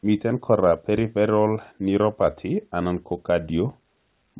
Miten kora peripheral neuropathy anan kocardiomyopathy